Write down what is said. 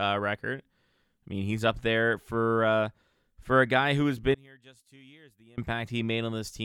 uh, record. I mean, he's up there for uh, for a guy who has been here just two years. The impact he made on this team